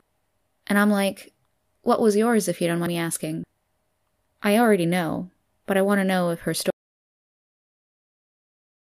And I'm like, What was yours, if you don't mind me asking? I already know, but I want to know if her story